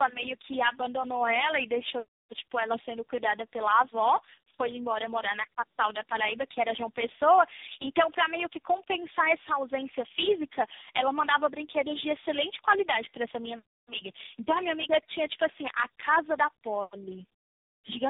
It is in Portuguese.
meio que abandonou ela e deixou, tipo, ela sendo cuidada pela avó. Foi embora morar na capital da Paraíba, que era João Pessoa. Então, para meio que compensar essa ausência física, ela mandava brinquedos de excelente qualidade para essa minha amiga. Então, a minha amiga tinha, tipo assim, a casa da Polly,